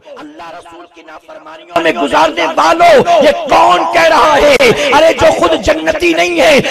اللہ رسول کی نافرمانیوں میں گزارنے والوں یہ کون کہہ رہا ہے ارے جو خود جنتی نہیں ہے